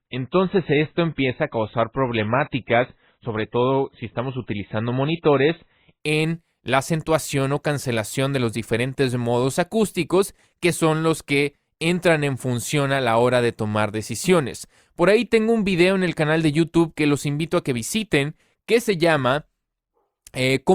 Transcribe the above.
entonces esto empieza a causar problemáticas, sobre todo si estamos utilizando monitores en la acentuación o cancelación de los diferentes modos acústicos que son los que entran en función a la hora de tomar decisiones. Por ahí tengo un video en el canal de YouTube que los invito a que visiten que se llama eh, cómo